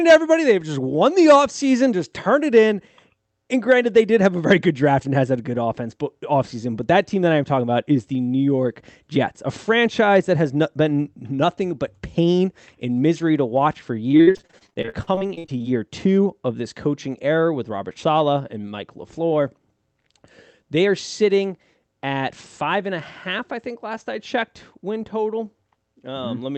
to everybody, they've just won the offseason, just turned it in, and granted, they did have a very good draft and has had a good offense but offseason, but that team that I am talking about is the New York Jets, a franchise that has no, been nothing but pain and misery to watch for years. They are coming into year two of this coaching era with Robert Saleh and Mike LaFleur. They are sitting at five and a half, I think, last I checked, win total. Um, mm-hmm. Let me